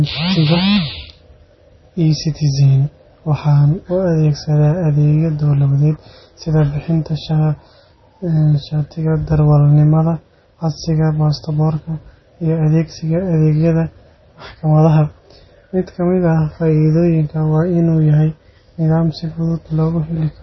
akoontiga eCitizen waxaana u adeegsadaa adeegyo dowladeed sida bixinta shatiga darawalnimada, codsiga baasaboorka, iyo adeegsiga adeegyada maxkamadaha. Mid ka mid ah faa'iidooyinka waa in uu yahay nidaam si fudud loogu heli